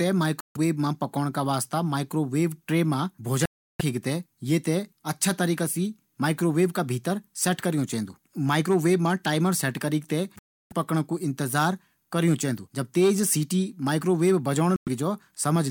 थें microwave मा पकोंण का वास्ता माईक्रोवेव ट्रे मा भोजन रखीक थें ये थें माइक्रोवेव मा अच्छा तरीका से सेट करियु चैन्दु। मिक्रोवेव मा टाइमर सेट करीक थें पकणा कू इंतजार करियूँ चैन्दु। माइक्रोवेव तेज सीटी बजोण लगी जौ त